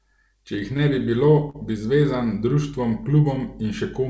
Če jih ne bi bilo, bi zvezam, društvom, klubom in še